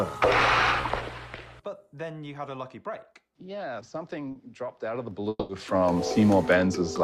work. But then you had a lucky break. Yeah, something dropped out of the blue from Seymour Benzer's